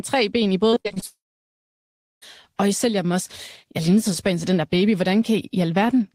tre ben. I både diagnostiserer, og I sælger dem også. Jeg er lige så at til den der baby. Hvordan kan I, i alverden